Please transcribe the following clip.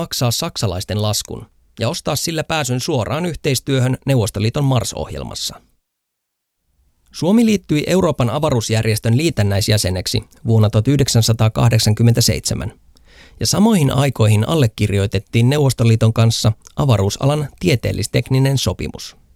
maksaa saksalaisten laskun ja ostaa sillä pääsyn suoraan yhteistyöhön Neuvostoliiton Mars-ohjelmassa. Suomi liittyi Euroopan avaruusjärjestön liitännäisjäseneksi vuonna 1987, ja samoihin aikoihin allekirjoitettiin Neuvostoliiton kanssa avaruusalan tieteellistekninen sopimus –